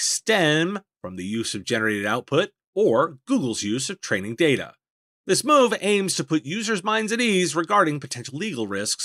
stem from the use of generated output or Google's use of training data. This move aims to put users' minds at ease regarding potential legal risks